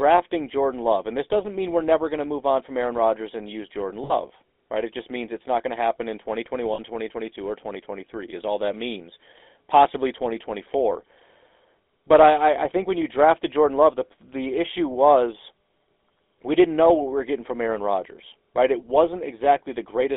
drafting Jordan Love, and this doesn't mean we're never going to move on from Aaron Rodgers and use Jordan Love, right? It just means it's not going to happen in 2021, 2022, or 2023, is all that means. Possibly 2024. But I, I think when you drafted Jordan Love, the, the issue was we didn't know what we were getting from Aaron Rodgers, right? It wasn't exactly the greatest